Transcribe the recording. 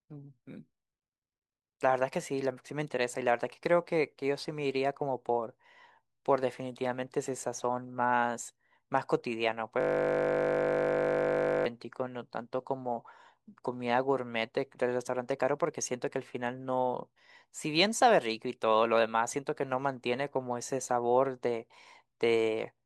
ujú. La verdad es que sí, la, sí me interesa y la verdad es que creo que, que yo sí me iría como por, por definitivamente ese sazón más, más cotidiano, pues auténtico, no tanto como comida gourmet de- del restaurante caro porque siento que al final no, si bien sabe rico y todo lo demás, siento que no mantiene como ese sabor de, de